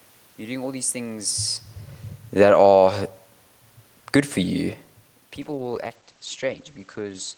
you're doing all these things that are good for you, people will act strange because